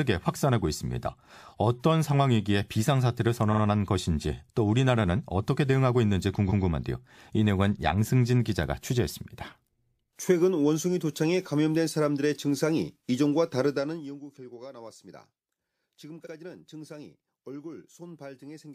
빠르게 확산하고 있습니다. 어떤 상황이기에 비상사태를 선언한 것인지 또 우리나라는 어떻게 대응하고 있는지 궁금한데요. 이 내용은 양승진 기자가 취재했습니다. 최근 원숭이 두창에 감염된 사람들의 증상이 이전과 다르다는 연구 결과가 나왔습니다. 지금까지는 증상이 얼굴, 손, 발 등에